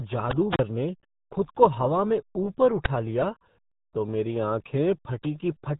जादूगर ने खुद को हवा में ऊपर उठा लिया तो मेरी आँखें फटी की फटी